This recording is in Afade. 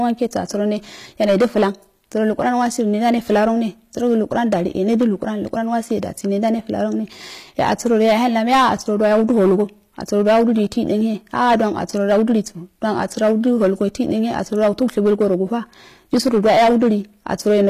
wankeso asəro ne yanedə flan sərogi lukuranwasi e ndane flarongne sərogi lukurah ndoli e nedə lukuran lukuram lwaasi dasi ndane flarongne ya abə rədo yawe han larne a'a asərodo duwa yaudo holgo asəro duwa yaudiligi toidə duwa yaudiligi toidə ənhe a'a absəro duwa yaudiliso duwan he asəro yauto shubulgo rogufa jibudo duwa e yaudili asəro